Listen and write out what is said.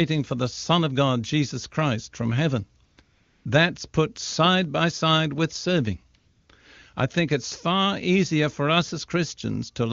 waiting for the Son of God, Jesus Christ, from heaven. That's put side by side with serving. I think it's far easier for us as Christians to